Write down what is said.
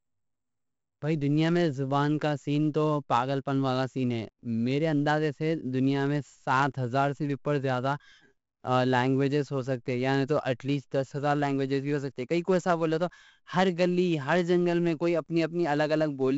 بھائی، دنیا میں زبان کا سین تو پاگلپن والا سین ہے۔ میرے اندازے سے دنیا میں سات ہزار سے بھی زیادہ لینگویجز ہو سکتے، یعنی اٹ لیسٹ دس ہزار لینگویجز بھی ہو سکتے۔ کئی کوئی صاحب بولتا، ہر گلی ہر جنگل میں کوئی اپنی اپنی الگ الگ بولی